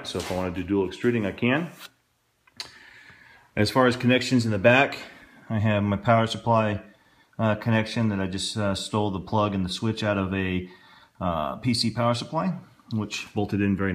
So if I want to do dual extruding, I can. As far as connections in the back, I have my power supply uh, connection that I just uh, stole the plug and the switch out of a uh, PC power supply, which bolted in very